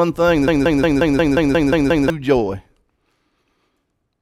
thing that's you joy.